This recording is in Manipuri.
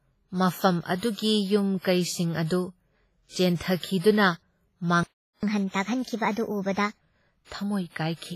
ꯃꯐꯝ ꯑꯗꯨꯒꯤ ꯌꯨꯝ ꯀꯩꯁꯤꯡ ꯑꯗꯨ ꯆꯦꯟꯊꯈꯤꯗꯨꯅ ꯃꯥꯡꯍꯟ ꯇꯥꯛꯍꯟꯈꯤꯕ ꯑꯗꯨ ꯎꯕꯗ ꯊꯝꯃꯣꯏ ꯀꯥꯏꯈꯤ